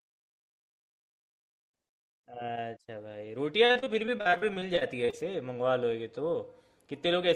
अच्छा भाई रोटियां तो फिर भी बाहर भी मिल जाती है ऐसे मंगवा लोगे तो कितने लोग